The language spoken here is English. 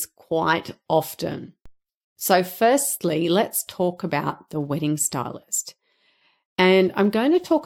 quite often. So, firstly, let's talk about the wedding stylist. And I'm going to talk